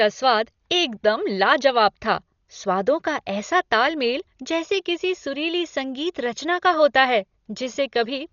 का स्वाद एकदम लाजवाब था, स्वादों का ऐसा ताल मेल जैसे किसी सुरीली संगीत रचना का होता है जिसे कभी